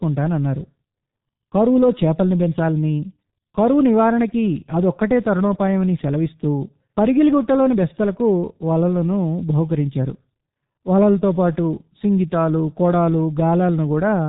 నెరవేర్చుకుంటానన్నారు కరువులో చేపల్ని పెంచాలని కరువు నివారణకి అదొక్కటే తరుణోపాయమని సెలవిస్తూ పరిగిలిగుట్టలోని బెస్తలకు వలలను బహుకరించారు వలలతో పాటు సింగితాలు కొడాలు గాలాలను కూడా